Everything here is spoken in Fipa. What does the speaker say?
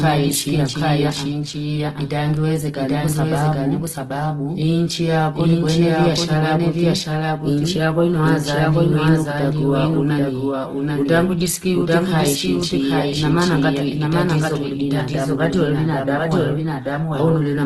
muna jisikia kaa ishinchia. Itangiweze kani kusababu. Inchia kuli kwenye liya shalaguti. Inchia kwenye wazali, weinu kutagua, unani. Kutangu jisikia uti kaa ishinchia. Inamana nga tu itatizo kulibina adamu. Nga tu ulibina adamu wewe,